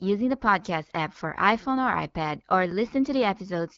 using the podcast app for iPhone or iPad, or listen to the episodes